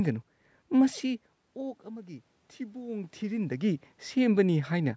ꯃꯁꯤ ꯑꯣꯛ ꯑꯃꯒꯤ ꯊꯤꯕꯣꯡ-ꯊꯤꯔꯤꯟꯗꯒꯤ ꯁꯦꯝꯕꯅꯤ ꯍꯥꯏꯅ